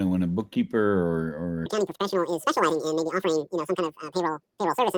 know when a bookkeeper or, or accounting professional is specializing in maybe offering you know some kind of uh, payroll payroll service